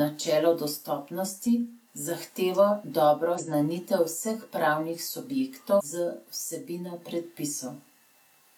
Načelo dostopnosti zahteva dobro seznanitev vseh pravnih subjektov z vsebino predpisov.